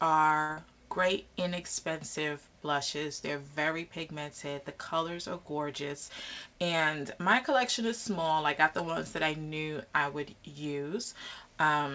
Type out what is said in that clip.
are great inexpensive blushes. They're very pigmented. The colors are gorgeous. And my collection is small. I got the ones that I knew I would use. Um,